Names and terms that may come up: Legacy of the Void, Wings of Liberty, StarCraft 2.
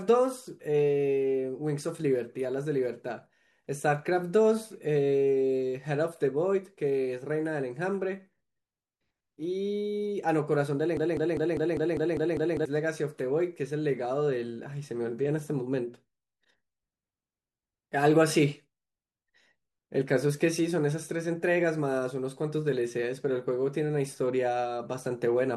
dos, eh, Wings of Liberty, Alas de Libertad, StarCraft dos, eh, Head of the Void, que es Reina del Enjambre, Y. Ah, no, Corazón del Legacy of the Void, que es el legado del. Ay, se me olvida en este momento. Algo así. El caso es que sí, son esas tres entregas más unos cuantos DLCs, pero el juego tiene una historia bastante buena,